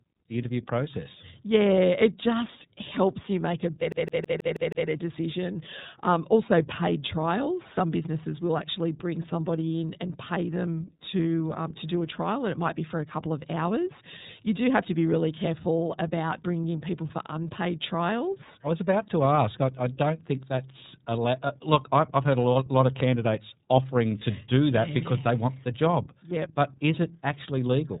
the interview process. Yeah, it just helps you make a better decision. Um, also, paid trials. Some businesses will actually bring somebody in and pay them to um, to do a trial, and it might be for a couple of hours. You do have to be really careful about bringing in people for unpaid trials. I was about to ask. I, I don't think that's a la- uh, look. I, have heard a lot, lot, of candidates offering to do that yeah. because they want the job. Yeah, but is it actually legal?